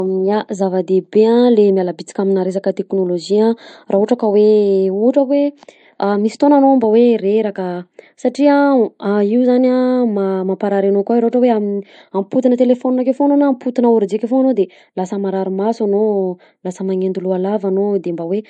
Ya zava-dehibe a le miala bisika amina resaka teknolozia raha ohatra ka hoe ohatra misy fotoana enao reraka satria io zany a ma- mamparary anao koa raha ohatra am- ampotona telephone akeo foagna anao na ampotona ordi akeo foagna enao de lasa marary maso anao lasa magnendy loha lava anao de mba hoe